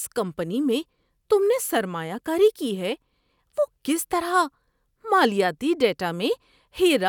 company میں تم نے سرمایہ کاری کی ہے وہ کس طرح مالیاتی ڈیٹا میں ہیرا